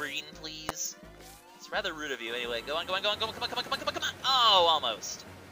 screen, please? It's rather rude of you, anyway. Go on, go on, go on, go on, come on, come on, come on, come on, come on! Oh, almost.